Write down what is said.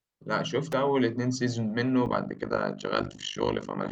لا شفت أول اتنين سيزون منه وبعد كده اتشغلت في الشغل فما لحقتش